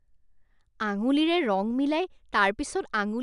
আঙুলিৰে ৰং মিলাই তাৰপিছত